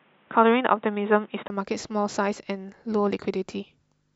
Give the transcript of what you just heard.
countering optimism is the market's small size and low liquidity